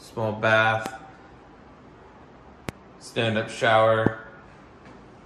small bath, stand-up shower,